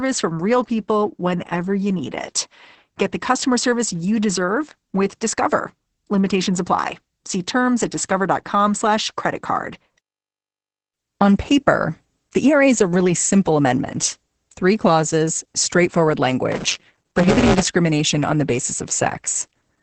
from real people whenever you need it. Get the customer service you deserve with Discover. Limitations apply. See terms at discover.com/slash credit card. On paper, the ERA is a really simple amendment. Three clauses, straightforward language, prohibiting discrimination on the basis of sex.